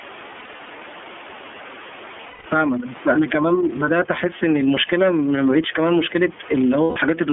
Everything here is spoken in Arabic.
فاهمك انا كمان بدات احس ان المشكله ما بقتش كمان مشكله اللي هو الحاجات